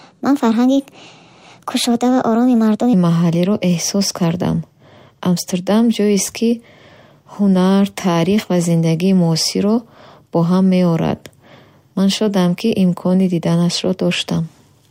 Ман фарҳанги кушода ва оромии мардуми маҳаллиро эҳсос кардам. Амстердам ҷойест, ки ҳунар, таърих ва зиндагии муосирро бо ҳам меорад. Ман шодам, ки имкони диданашро доштам.